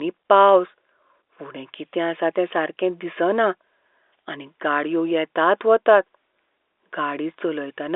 पावस, फुडें कितें आसा तें सारकें दिसना आनी गाडयो येतात वतात, गाडी चलयतना